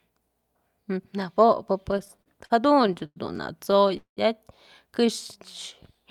nabop'pë pues jadunchë dun na t'sojatyë këx xë